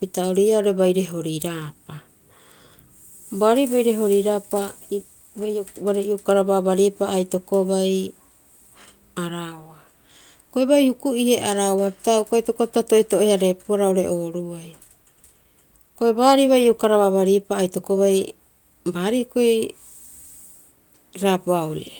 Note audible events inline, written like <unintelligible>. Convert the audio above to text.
ori ii'aa oo'ore baire horiraapa. Baarii baire horiraapa <unintelligible> uare iokaraba abariepa aitokobai Arawa. Hioko'i bai huku'ihe Arawa uka itokopapita to'etoe- hareepuhara oo'ore ooruuai. Hioko'i baari ua iokaraba abariepa aitokobai baarii hioko'i Rabaul.